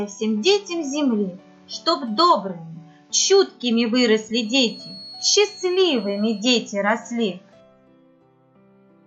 всем детям земли, чтоб добрыми, чуткими выросли дети, счастливыми дети росли.